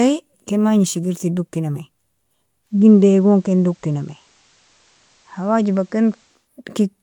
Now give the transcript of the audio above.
ken majn shgirty dokinami, gendigon dokinami, hawajba ken